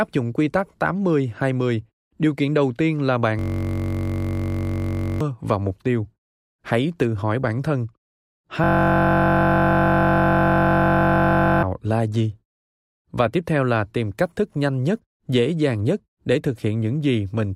áp dụng quy tắc 80-20, điều kiện đầu tiên là bạn mơ và mục tiêu. Hãy tự hỏi bản thân, vào là gì? Và tiếp theo là tìm cách thức nhanh nhất, dễ dàng nhất để thực hiện những gì mình